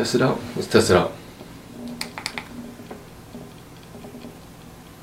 test it out let's test it out